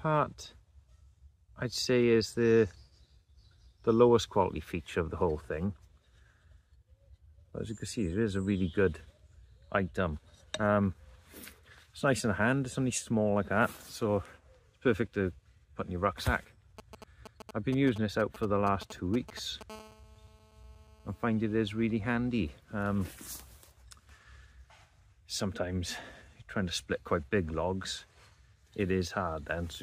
part, I'd say, is the the lowest quality feature of the whole thing. But as you can see, it is a really good item. Um, it's nice in the hand, it's only small like that, so it's perfect to put in your rucksack. I've been using this out for the last two weeks. I find it is really handy. Um, sometimes you're trying to split quite big logs, it is hard then, so